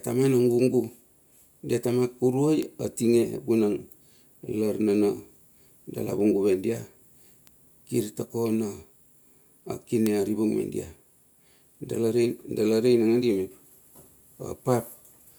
tama na gugu. dia tama kuruai atinge dia tama kuruai atinge vunang lar na dala vung guve dia kirta kona kine arivung me dia. Dala rei, dala rei nandi mep, ap pap